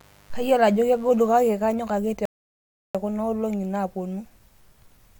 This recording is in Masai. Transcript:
Kayiolo ajo kegolu kake kanyok ake tekuna olong'i naaponu